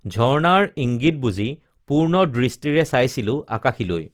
ঝৰ্ণাৰ ইংগিত বুজি পূৰ্ণ দৃষ্টিৰে চাইছিলো আকাশীলৈ